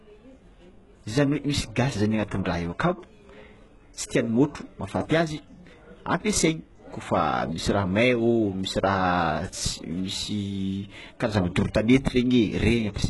zany hoe misy gazy zany agnaty raha io akao tsy tian'ny môtro mahafaty azy ampiasainy kôfa misy raha mey ô misy raha ts- misy karazagna dorotanety regny e regny ampiasainy